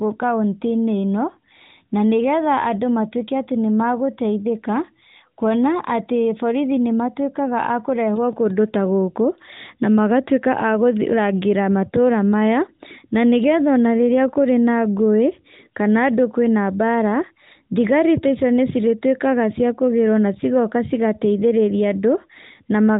kauntĩ-inĩ ĩno, na nĩgetha andũ matuĩke atĩ nĩ magũteithĩka, kuona atĩ borithi nĩ matuĩkaga a kũrehwo kũndũ ta gũkũ, na magatuĩka a kũrangĩra matũũra maya. Na nĩgetha ona rĩrĩa kũrĩa na ngũĩ, kana andũ kwĩna mbaara, thigari ta icio nĩ cirĩtuĩkaga cia kũgĩrwo na cigoka cigateithĩrĩria andũ, na